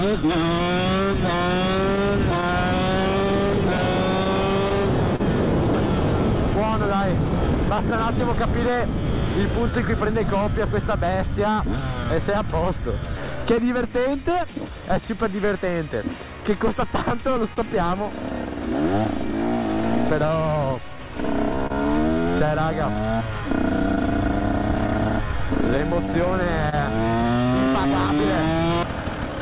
basta un attimo capire il punto in cui prende coppia questa bestia e sei a posto che è divertente è super divertente che costa tanto lo sappiamo però cioè raga l'emozione è impagabile